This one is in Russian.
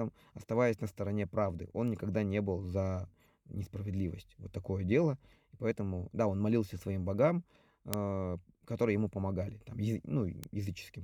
оставаясь на стороне правды. Он никогда не был за несправедливость. Вот такое дело. И поэтому, да, он молился своим богам, э, которые ему помогали, там, ну, языческим